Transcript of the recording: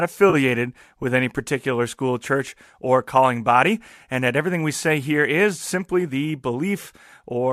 affiliated with any particular school, church, or calling body, and that everything we say here is simply the belief or